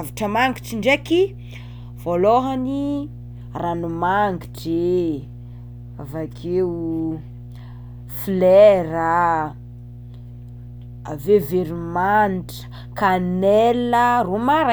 zavatra mangitry ndraiky, voalohany ragnomangitry, avakeo flera, aveo veromanitra, kanela, romarin.